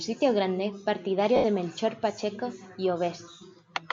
Sitio Grande, partidario de Melchor Pacheco y Obes.